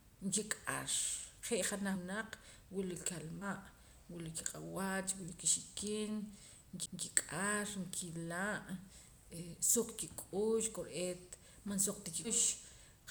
rik'ar je' janaj wunaq wula kalma' wula kiq'awach wula kixikin nkik'ar nkila' eh suq kik'ux kore'eet man suq ta